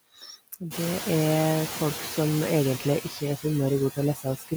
Og det er folk som egentlig ikke er så innmari god til å lese og